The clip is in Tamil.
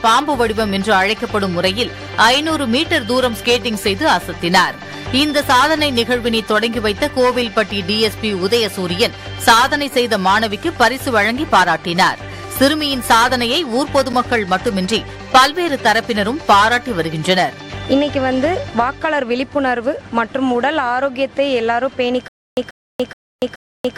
பாம்பு வடிவம் என்று அழைக்கப்படும் முறையில் ஐநூறு மீட்டர் தூரம் ஸ்கேட்டிங் செய்து அசத்தினார் இந்த சாதனை நிகழ்வினை தொடங்கி வைத்த கோவில்பட்டி டிஎஸ்பி உதயசூரியன் சாதனை செய்த மாணவிக்கு பரிசு வழங்கி பாராட்டினார் சிறுமியின் சாதனையை ஊர் பொதுமக்கள் மட்டுமின்றி பல்வேறு தரப்பினரும் பாராட்டி வருகின்றனர் இன்னைக்கு வந்து வாக்காளர் விழிப்புணர்வு மற்றும் உடல் ஆரோக்கியத்தை எல்லாரும் பேணி